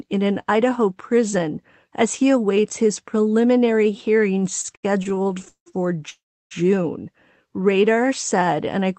in an Idaho prison as he awaits his preliminary hearing scheduled for June. Rader said, and I